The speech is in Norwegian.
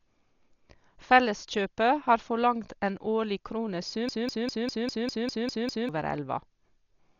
Felleskjøpet har forlangt en årlig kronesum over elva.